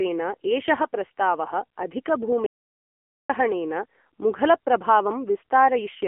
एषः प्रस्तावः, अधिकभूमेः सङ्ग्रहणेन मुघलप्रभावं विस्तारयिष्यति